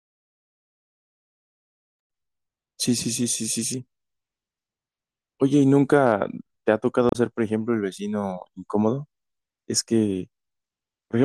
Sí, sí, sí, sí, sí, sí. Oye, ¿y nunca te ha tocado ser, por ejemplo, el vecino incómodo? Es que Por